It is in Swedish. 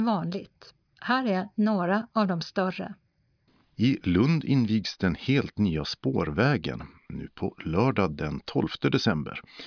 vanligt. Här är några av de större. I Lund invigs den helt nya spårvägen nu på lördag den 12 december.